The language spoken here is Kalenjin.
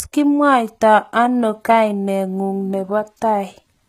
kimwaitano kaineng'ung' nebo tai?